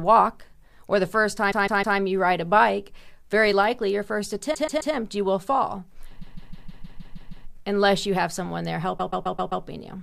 walk or the first time you ride a bike, very likely your first attempt you will fall unless you have someone there helping you.